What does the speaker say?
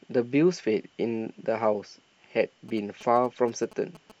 the bill's fate in the House had been far from certain